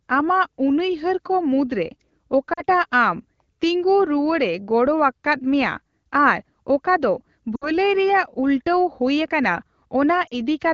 ᱟᱢᱟᱜ ᱩᱱᱩᱭᱦᱟᱹᱨ ᱠᱚ ᱢᱩᱫᱽ ᱨᱮ ᱚᱠᱟᱴᱟᱜ ᱟᱢ ᱛᱤᱸᱜᱩ ᱨᱩᱣᱟᱹᱲᱮ ᱜᱚᱲᱚ ᱟᱠᱣᱟᱫ ᱢᱮᱭᱟ ᱟᱨ ᱚᱠᱟ ᱫᱚ ᱵᱷᱟᱹᱞᱟᱹᱭ ᱨᱮᱭᱟᱜ ᱩᱞᱴᱟᱹᱣ ᱦᱩᱭ ᱟᱠᱟᱱᱟ ᱚᱱᱟ ᱤᱫᱤ